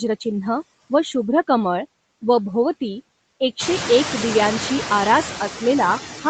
वज्रचिह्न व शुभ्रकमळ व भोवती एकशे एक दिव्यांची आरास असलेला हा